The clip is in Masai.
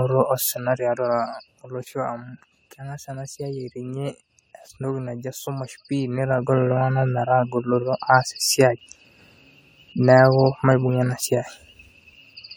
osina tiatua olosho amu egira aiting'ie osina pii amu keng'as ena siai aiting'ie osina pii nitagol iltung'anak metaa keas esiai, neeku maibung'a ena siai.